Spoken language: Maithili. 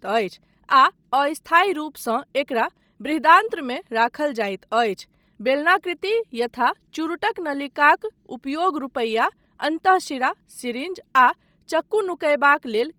अछि आ अस्थायी रूपसँ एकरा बृहदान्त्रमे राखल जाइत अछि, बेलनाकृति यथा चुरुटक नलिकाक उपयोग रुपैया, अन्तःशिरा सीरिंज आ चक्कू नुकयबाक लेल